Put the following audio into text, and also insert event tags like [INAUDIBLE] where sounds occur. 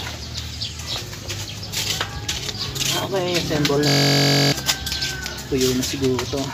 [COUGHS] okay, assemble tuyo na siguro to